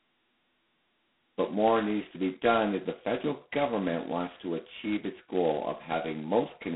but more needs to be done if the federal government wants to achieve its goal of having most